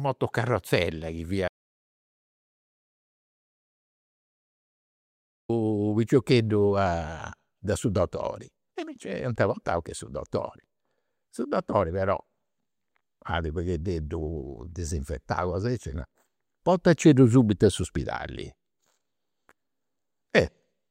motocarrozella chi fiat su piciocheddu da su dottori. E mi portau a che su dottori. Su dottori però at u' paghededdu disinfetau, cosa aici, e ia nau, pontaiceddu subitu a s'uspidali.